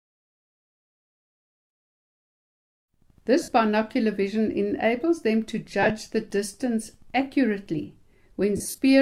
This binocular vision enables them to judge the distance accurately when spearing